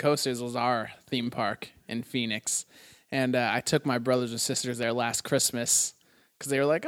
Coasters was our theme park in Phoenix, and uh, I took my brothers and sisters there last Christmas because they were like,